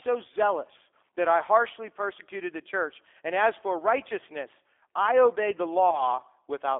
so zealous that I harshly persecuted the church. And as for righteousness, I obeyed the law without